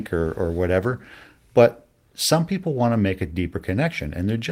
or or whatever, but some people want to make a deeper connection and they're